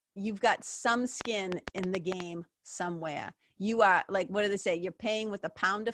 You've got some skin in the game somewhere. You are, like, what do they say? You're paying with a pound of